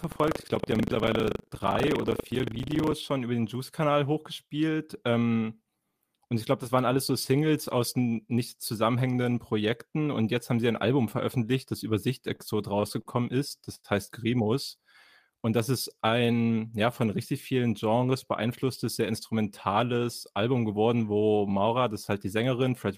verfolgt. Ich glaube, die haben mittlerweile drei oder vier Videos schon über den Juice-Kanal hochgespielt. Ähm, und ich glaube, das waren alles so Singles aus nicht zusammenhängenden Projekten. Und jetzt haben sie ein Album veröffentlicht, das über Sichtexot rausgekommen ist. Das heißt Grimus. Und das ist ein, ja, von richtig vielen Genres beeinflusstes, sehr instrumentales Album geworden, wo Maura, das ist halt die Sängerin, Fred